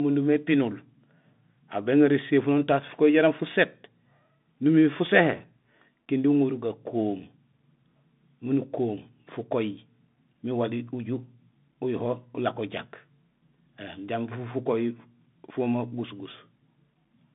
imundumé ipinul; aw béŋa éséfuno nutaas fukohi jaraam fuséét; nomimé fuséhé kindi uŋorul gakoom miin ukoom fukohi miin wali uju ujuho ulako jaak jambi fukohi fooma gusgus.